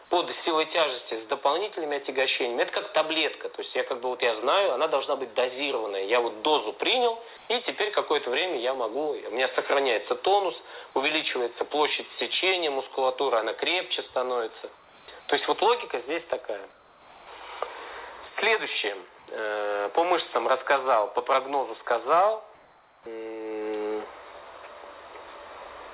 под силой тяжести с дополнительными отягощениями. Это как таблетка. То есть я как бы вот я знаю, она должна быть дозированная. Я вот дозу принял, и теперь какое-то время я могу, у меня сохраняется тонус, увеличивается площадь сечения, мускулатура, она крепче становится. То есть вот логика здесь такая. Следующее. Э, по мышцам рассказал, по прогнозу сказал.